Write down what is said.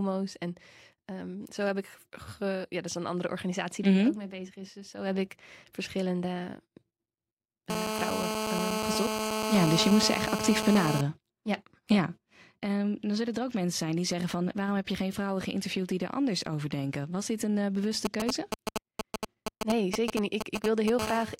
Homo's. En ehm, zo heb ik, ja, dat is een andere organisatie die er mhm. ook mee bezig is. Dus zo heb ik verschillende vrouwen gezocht. Ja, dus je moest ze echt actief benaderen. Ja. Ja. Um, dan zullen er ook mensen zijn die zeggen van waarom heb je geen vrouwen geïnterviewd die er anders over denken? Was dit een eh, bewuste keuze? Nee, zeker niet. Ik, ik wilde heel graag